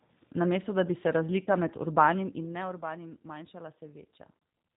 Namesto da bi se razlika med urbanim in neurbanim manjšala, se veča.